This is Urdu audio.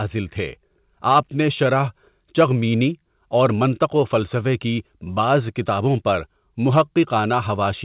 فاضل تھے آپ نے شرح چغمینی اور منطق و فلسفہ کی بعض کتابوں پر محققانہ حواشی